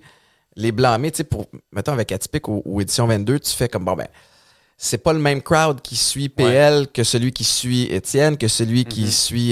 les blâmer. Tu sais, pour, mettons, avec Atypique ou, Édition 22, tu fais comme, bon, ben, c'est pas le même crowd qui suit PL que celui qui suit Étienne, que celui qui mm-hmm. suit